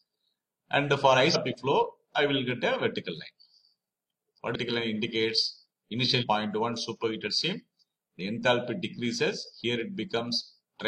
And for isentropic flow I will get a vertical line. What vertical line indicates initially 0.1 superheated steam the enthalpy decreases here it becomes dry